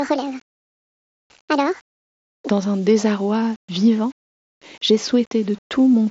relève. Alors, dans un désarroi vivant, j'ai souhaité de tout mon